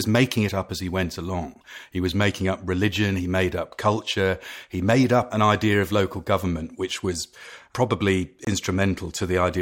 was making it up as he went along. He was making up religion. He made up culture. He made up an idea of local government, which was probably instrumental to the idea